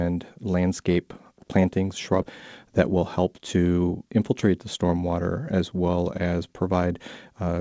and landscape plantings, shrubs, that will help to infiltrate the stormwater as well as provide uh,